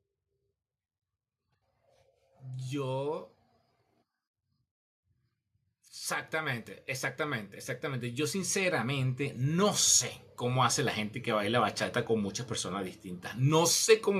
Yo, exactamente, exactamente, exactamente. Yo sinceramente no sé cómo hace la gente que baila bachata con muchas personas distintas. No sé cómo